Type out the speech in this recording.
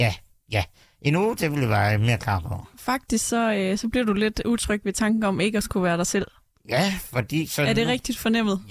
Ja, ja. En uge, det ville være mere klar på. Faktisk så, øh, så bliver du lidt utryg ved tanken om ikke at skulle være dig selv. Ja, fordi... Så er det nu, rigtigt fornemmet?